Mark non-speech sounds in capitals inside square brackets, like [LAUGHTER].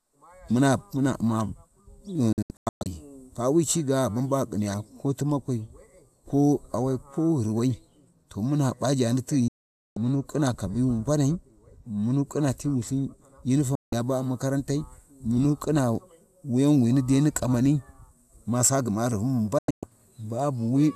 wuna muna U’mma un [HESITATION] pawai pawi ci ga gha ban ba ghi ƙiniya, to tumaƙi ko awai ko ghirwai, to muna p’a jaani tighi mun ƙina kabi wi mbanai muna ƙina ti Wulthin uniform ya ba ɗi makarantai, mun dai ƙina wuyan wini ni ƙaamani, masa rivun bu mbanai, babu wi